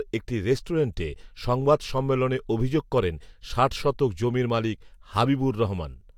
একটি রেস্টেুরেন্টে সংবাদ সম্মেলনে অভিযোগ করেন ষাট শতক জমির মালিক হাবিবুর রহমান